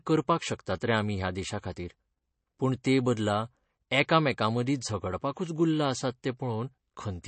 करपाक शकतात रे आमी ह्या देशाखातीर. पूण तेबदला एकामेकांमदीं झगडपाकूच गुल्ल आसात तें पळोवन खंती